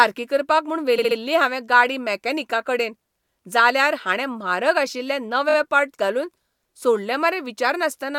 सारकी करपाक म्हूण व्हेल्ली हावें गाडी मॅकॅनिकाकडेन, जाल्यार हाणे म्हारग आशिल्ले नवे पार्ट घालून सोडले मरे विचारनासतना.